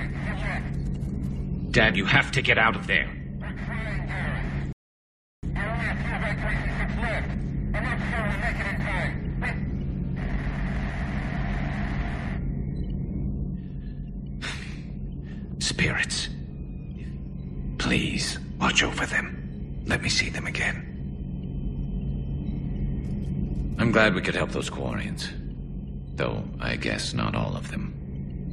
Dad, you have to get out of there. I'm not sure will make it in time. spirits. Please, watch over them. Let me see them again. I'm glad we could help those Quarians. Though, I guess not all of them.